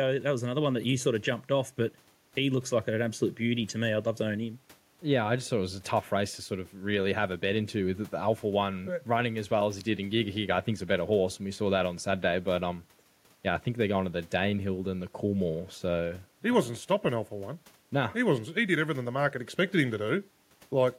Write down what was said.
that was another one that you sort of jumped off, but he looks like an absolute beauty to me. I'd love to own him. Yeah, I just thought it was a tough race to sort of really have a bet into with the Alpha One running as well as he did in Giga I think it's a better horse, and we saw that on Saturday. But um, yeah, I think they're going to the Danehill and the Coolmore. So he wasn't stopping Alpha One. No, nah. he wasn't. He did everything the market expected him to do, like